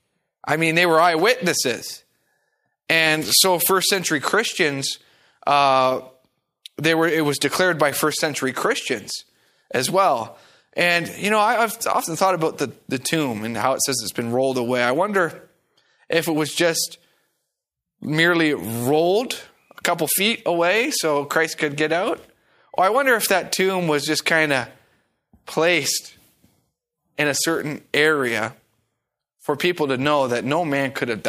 I mean, they were eyewitnesses. And so, first century Christians, uh, they were, it was declared by first century Christians as well. And, you know, I've often thought about the, the tomb and how it says it's been rolled away. I wonder if it was just merely rolled a couple feet away so Christ could get out? Or oh, I wonder if that tomb was just kind of placed in a certain area for people to know that no man could have